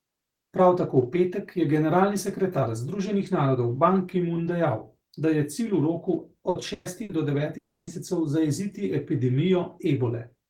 Prav tako v petek je generalni sekretar Združenih narodov Ban Ki Mun dejal, da je cilj v roku od šestih do devetih mesecev zajeziti epidemijo ebole.